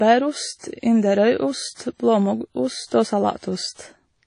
camembert-ost, Inderøyost, blåmuggost og salatost.